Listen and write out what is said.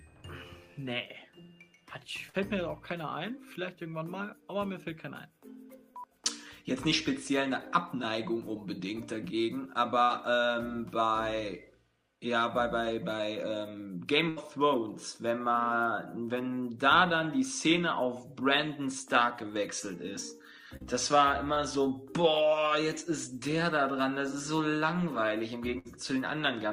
nee. Hat, fällt mir auch keiner ein. Vielleicht irgendwann mal, aber mir fällt keiner ein. Jetzt nicht speziell eine Abneigung unbedingt dagegen, aber ähm, bei ja, bei, bei, bei ähm, Game of Thrones, wenn man, wenn da dann die Szene auf Brandon Stark gewechselt ist, das war immer so, boah, jetzt ist der da dran, das ist so langweilig im Gegensatz zu den anderen